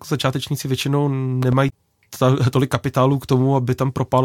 začátečníci většinou nemají ta, tolik kapitálu k tomu, aby tam propálili